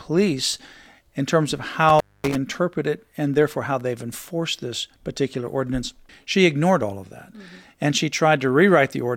police, in terms of how interpret it and therefore how they've enforced this particular ordinance, she ignored all of that. Mm-hmm. And she tried to rewrite the